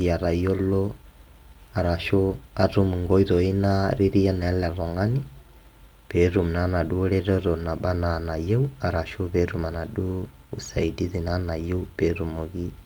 atayiolo arashu atum inkoitoi naa naretie eletung'ani peetum naa enaduoo reteto naba enaa enayieu peetum enaduoo naa CS[usaidizi]CS naba enaa enayieu peetumoki